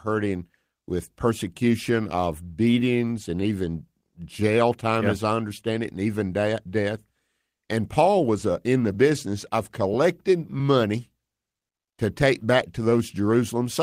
hurting with persecution of beatings and even jail time, yeah. as I understand it, and even death. And Paul was uh, in the business of collecting money to take back to those Jerusalem